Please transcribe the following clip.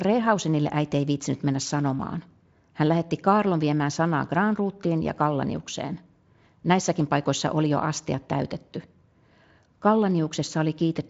Rehausenille äiti ei viitsinyt mennä sanomaan. Hän lähetti Kaarlon viemään sanaa Granruuttiin ja Kallaniukseen. Näissäkin paikoissa oli jo astiat täytetty. Kallaniuksessa oli kiitetty